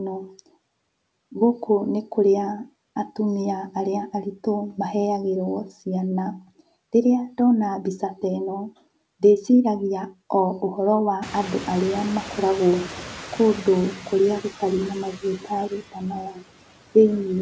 mũno. Gũkũ nĩ kũrĩa atumia arĩa aritũ maheagĩrwo ciana. Rĩrĩa ndona mbica ta ĩno, ndĩciragia o ũhoro wa andũ arĩa makoragwo kũndũ kũrĩa gũtarĩ na mathibitarĩ ta maya, thĩiniĩ